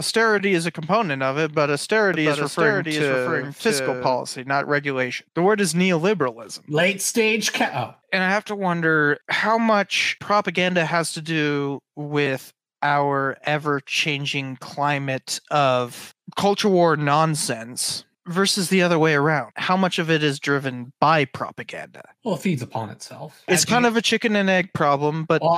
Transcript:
austerity is a component of it, but austerity is referring to fiscal policy, not regulation. The word is neoliberalism. Late stage cow. Oh. And I have to wonder how much propaganda has to do with our ever changing climate of culture war nonsense versus the other way around. How much of it is driven by propaganda? Well, it feeds upon itself. It's kind of a chicken and egg problem, but well,